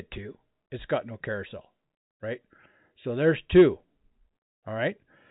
to, it's got no carousel, right? So there's two. All right.